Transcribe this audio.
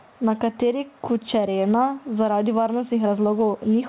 Na kateri, Kučerena zaradi varnostnih razlogov ni